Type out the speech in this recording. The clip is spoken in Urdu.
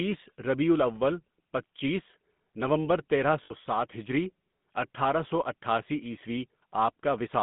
؍ربیع الاول پنچیس ؍نومبر تیرہ سات ہجری ؍ اٹھارہ سو اٹھاسی عیسوی آپ کا وصال